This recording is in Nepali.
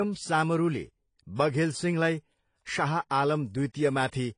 सामरूले बघेल सिंहलाई शाह आलम द्वितीयमाथि